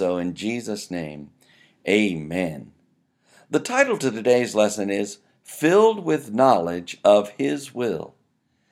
so in Jesus' name. Amen. The title to today's lesson is Filled with Knowledge of His Will.